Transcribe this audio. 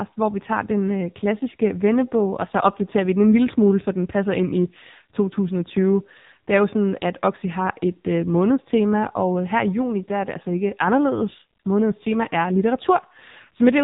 hvor vi tager den øh, klassiske vennebog, og så opdaterer vi den en lille smule, så den passer ind i 2020. Det er jo sådan, at Oxy har et øh, månedstema, og øh, her i juni, der er det altså ikke anderledes. Månedens tema er litteratur. Så med det